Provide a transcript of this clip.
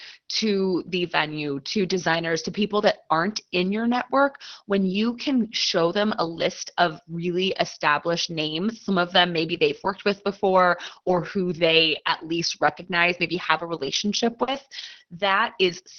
to the venue, to designers, to people that aren't in your network, when you can show them a list of really established names, some of them maybe they've worked with before or who they at least recognize, maybe have a relationship with, that is